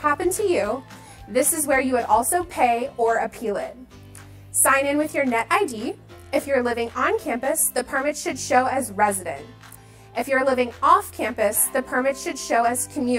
happen to you, this is where you would also pay or appeal it. Sign in with your Net ID. If you're living on campus, the permit should show as resident. If you're living off campus, the permit should show as commuter.